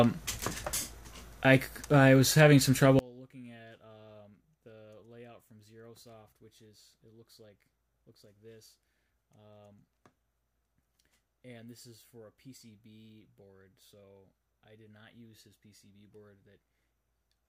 I, I was having some trouble looking at um, the layout from ZeroSoft, which is it looks like looks like this, um, and this is for a PCB board. So I did not use his PCB board that